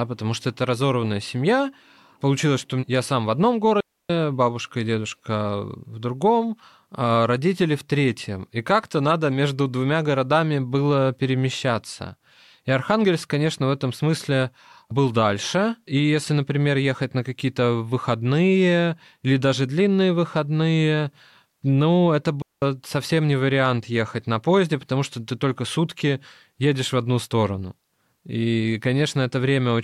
потому что это разорванная семья. Получилось, что я сам в одном городе, бабушка и дедушка в другом, а родители в третьем. И как-то надо между двумя городами было перемещаться. И Архангельск, конечно, в этом смысле был дальше. И если, например, ехать на какие-то выходные или даже длинные выходные, ну, это было совсем не вариант ехать на поезде, потому что ты только сутки едешь в одну сторону. И, конечно, это время